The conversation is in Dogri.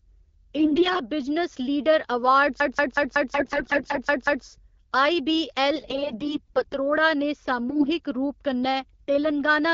India business leader awards IBLA. दी पतरोड़ा ने सामूहिक रूप कन्नै तेलंगाना